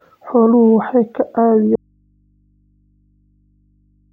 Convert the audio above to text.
Xooluhu waxay ka caawiyaan